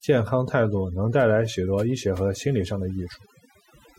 健康态度能带来许多医学和心里上的益处。